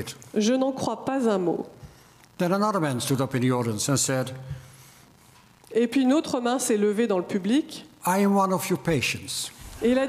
n'en crois pas un mot. Et puis une autre main s'est levée dans le public. Et il a